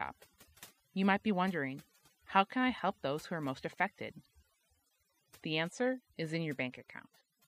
You might be wondering, how can I help those who are most affected? The answer is in your bank account.